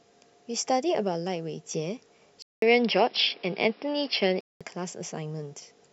We studied about Lai Weijie Cherian George and Anthony Chen in The class assignment